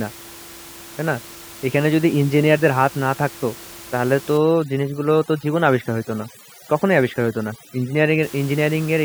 না তাই না এখানে যদি ইঞ্জিনিয়ারদের হাত না থাকতো তাহলে তো জিনিসগুলো তো জীবন আবিষ্কার হইতো না কখনোই আবিষ্কার হইতো না ইঞ্জিনিয়ারিং এর ইঞ্জিনিয়ারিং এর